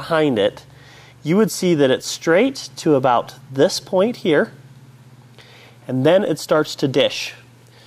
behind it, you would see that it's straight to about this point here, and then it starts to dish.